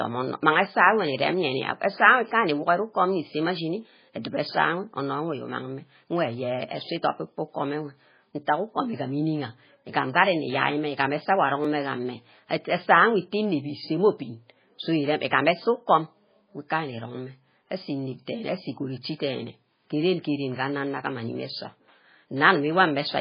dum onor mang aseh wor nni rem iye nni, aseh ka ni gwohore ukum nni seme ashiri edubor eseh onor wor nni mang mmeh weh ye aseh idop ukan ewe ntack ukam igaha inigha, igam ngee ari nni yaimeh igam aseh wor arong mmeh ga ameh, eseh ho iti nebbi morbin so irem igama eseh ukom nka ari rong mmeh eseh inep denne eseh igod echi denne geren geren nga anor-nor agama animi eseh nne anim for aseh